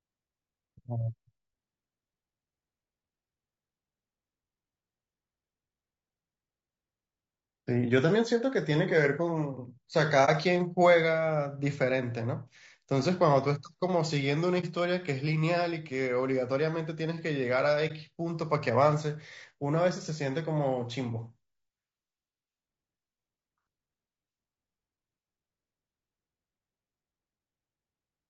Sí, yo también siento que tiene que ver con, o sea, cada quien juega diferente, ¿no? Entonces, cuando tú Claro. estás como siguiendo una historia que es lineal y que obligatoriamente tienes que llegar a X punto para que avance, uno a veces se siente como chimbo.